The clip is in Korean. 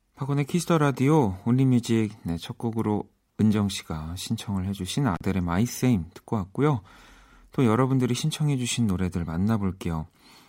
키스터 라디오 온리뮤직 네, 첫 곡으로 은정 씨가 신청을 해주신 아델의 마이세임 듣고 왔고요. 또 여러분들이 신청해주신 노래들 만나볼게요.